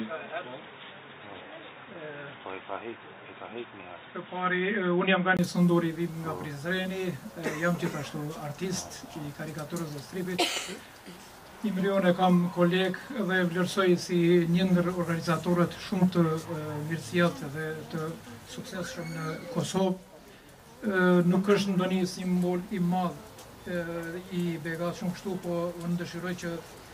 Po i fahit, i fahit mia. Së pari unë jam gani sundori vim nga Prizreni, jam gjithashtu artist i karikaturës dhe stripit. Një milion e kam kolek dhe e vlerësoj si një ndër organizatorët shumë të mirësijat dhe të sukses shumë në Kosovë. Nuk është një simbol i madhë i begatë shumë kështu, po në dëshiroj që